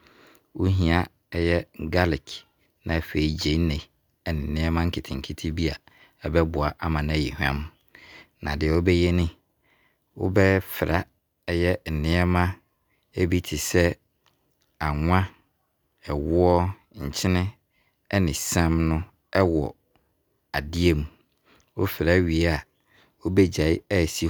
Wo hia garlic na afei gyeene. Ɛne nneɛma nketenkete bi a ɛbɛboa ama no ayɛ hwam. Na adɛe a wo bɛyɛ ni, wo bɛfra ɛyɛ nneɛma bi te sɛ, awan, ɛwoɔ, nkyene ɛne sam no ɛwɔ adeɛ mu. Wo fra wie a, wo bɛgyae asi